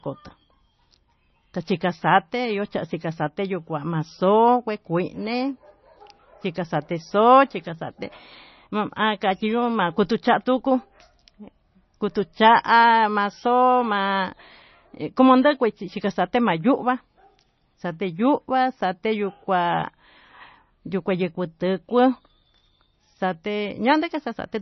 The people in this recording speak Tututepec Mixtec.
kachikaxate yo'o kachikaxate yo'o kuan, ma'a xoke kuine chikaxate xo'ó chikaxaté uum achachio ma'a kuchi xa'a kutuu kutu cha'a maxoma'a, he comante xii komatate maxo'o ma'á xateyukua xate yuu kuá yuu kua yuu kutuku xate yande xate